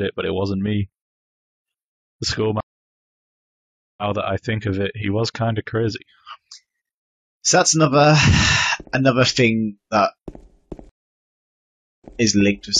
it, but it wasn't me. The schoolman now that I think of it, he was kind of crazy. So that's another another thing that is linked with